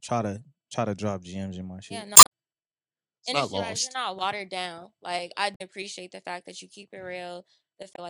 try to try to drop gems in my shit. Yeah, no, It's and not it's, lost. you're not watered down. Like I appreciate the fact that you keep it real. The that